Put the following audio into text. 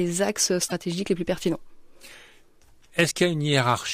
axes stratégiques les plus pertinents. Est-ce qu'il y a une hiérarchie